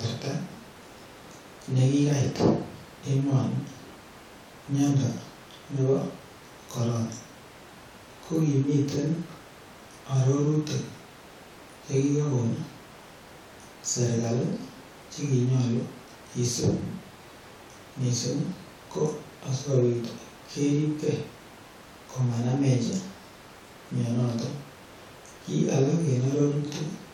kasarta nekikait emoni miando nebo koron a ko kimiten arorutik Che kigokon serkali Che kinyolu kisib mising ko asikobit keribge komanamech mianito ki alak en arorutik